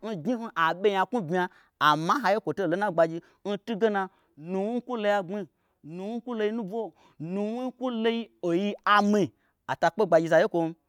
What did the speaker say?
n gnyihnu a be nyaknwu bmya amma nhaiye kwoteilo nna gbagyi ntunge nna nuwnu kwu loya gbmi nuwnu kwulo yi nubwo nuwnui kwulo oyi ami ata kpe gbagyizaye nkwom